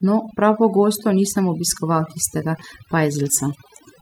No, prav pogosto nisem obiskoval tistega pajzelca.